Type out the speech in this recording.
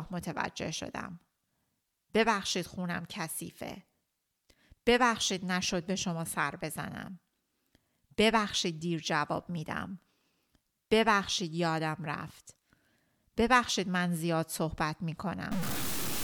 متوجه شدم ببخشید خونم کثیفه ببخشید نشد به شما سر بزنم ببخشید دیر جواب میدم ببخشید یادم رفت ببخشید من زیاد صحبت میکنم